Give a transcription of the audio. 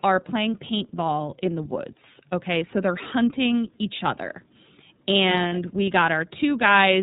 are playing paintball in the woods. Okay. So they're hunting each other. And got we got our two guys,